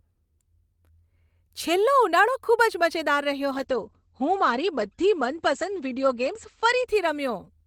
છેલ્લો ઉનાળો ખૂબ જ મજેદાર રહ્યો હતો. હું મારી બધી મનપસંદ વીડિયો ગેમ્સ ફરીથી રમ્યો.